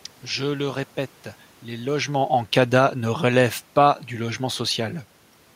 Je le répète : les logements en CADA ne relèvent pas du logement social.